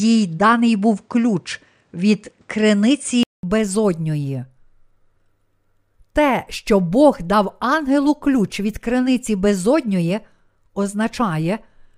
їй даний був ключ від криниці безодньої. Те, що Бог дав ангелу ключ від криниці безодньої, означає,